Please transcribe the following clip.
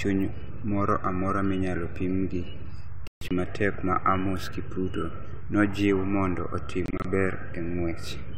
chuny moro amora minyalo pim gi tich matek ma Amos Kipruto nojiw mondo otim maber e ng'wech